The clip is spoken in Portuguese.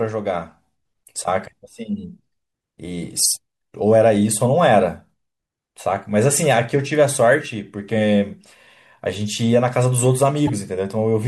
jogar, saca? Tipo Assim, e s- ou era isso ou não era, saca? Mas assim, aqui eu tive a sorte porque a gente ia na casa dos outros amigos, entendeu? Então eu